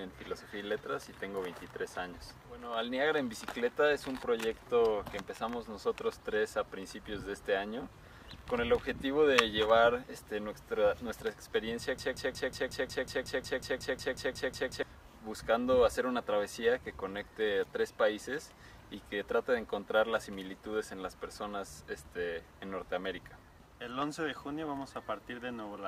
en Filosofía y Letras y tengo 23 años. Bueno, Al Niagara en Bicicleta es un proyecto que empezamos nosotros tres a principios de este año con el objetivo de llevar este, nuestra, nuestra experiencia buscando hacer una travesía que conecte tres países y que trate de encontrar las similitudes en las personas este, en Norteamérica. El 11 de junio vamos a partir de Nuevo